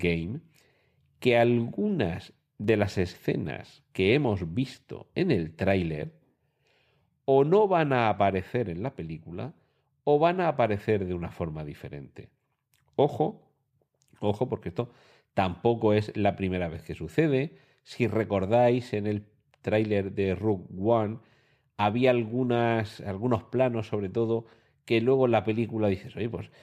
Endgame, que algunas de las escenas que hemos visto en el tráiler o no van a aparecer en la película o van a aparecer de una forma diferente. Ojo, ojo, porque esto tampoco es la primera vez que sucede. Si recordáis en el tráiler de Rogue One, había algunas, algunos planos, sobre todo, que luego en la película dices, oye, pues